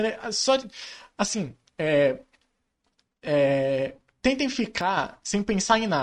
só de, assim, é, é, tentem ficar sem pensar em